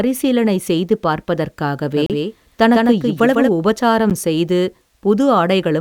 பரிசீலனை செய்து பார்ப்பதற்காகவே தனக்கு இவ்வளவு உபசாரம் செய்து புது ஆடைகளும்